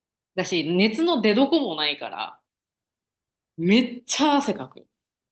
だし、熱の出どこもないから、めっちゃ汗かく。